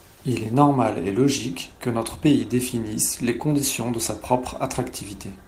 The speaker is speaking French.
Il est normal et logique que notre pays définisse les conditions de sa propre attractivité.